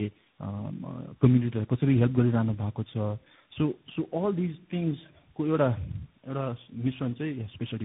कम्युनिटीलाई um, uh, कसरी help गरिरहनु भएको छ सो सो अल दिज थिङ्सको एउटा एउटा मिश्रण चाहिँ स्पेसलिटी